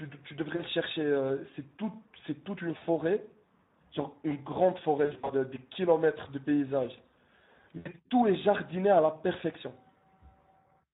tu devrais le chercher. euh, c'est tout, c'est toute une forêt, genre une grande forêt, je parle de, des kilomètres de paysage tout est jardiné à la perfection.